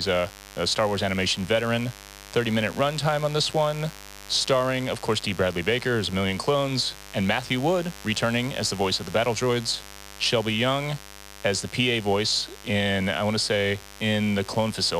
a, a Star Wars animation veteran. 30 minute runtime on this one, starring, of course, Dee Bradley Baker as a million clones, and Matthew Wood returning as the voice of the battle droids, Shelby Young as the PA voice in, I want to say, in the clone facility,